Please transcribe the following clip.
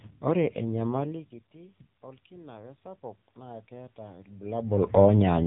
ore enyamali kiti olkina wesapuk na keeta ilbulabul onyanyuk.